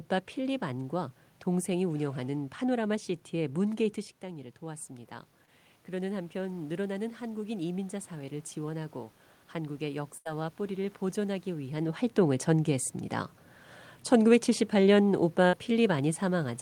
오빠 필립 안과 동생이 운영하는 파노라마 시티의 문게이트 식당 일을 도왔습니다. 그러는 한편 늘어나는 한국인 이민자 사회를 지원하고 한국의 역사와 뿌리를 보존하기 위한 활동을 전개했습니다. 1978년 오빠 필립 안이 사망하자